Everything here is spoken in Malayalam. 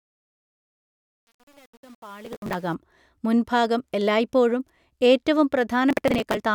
ഇരട്ട പായ്കപ്പലിനു രണ്ടിലധികം പാളികൾ ഉണ്ടാകാം, മുൻഭാഗം എല്ലായ്പ്പോഴും ഏറ്റവും പ്രധാനപ്പെട്ടതിനേക്കാൾ